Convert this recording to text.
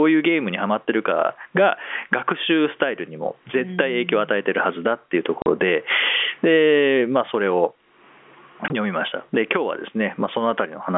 ういうゲームにはまってるかが、学習スタイルにも絶対影響を与えてるはずだっていうところで、で、まあ、それを読みました。で、今日はですね、まあ、そのあたりの